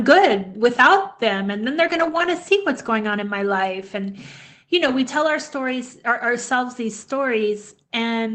good without them. And then they're going to want to see what's going on in my life. And, you know, we tell our stories, our, ourselves these stories, and